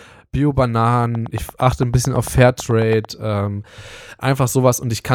Bio-Bananen, ich achte ein bisschen auf Fairtrade, ähm, einfach sowas und ich kann